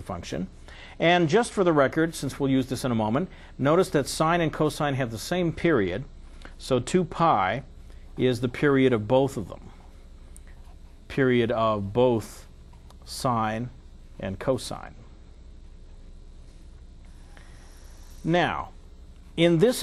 function. And just for the record, since we'll use this in a moment, notice that sine and cosine have the same period. So 2 pi is the period of both of them, period of both sine and cosine. Now, in this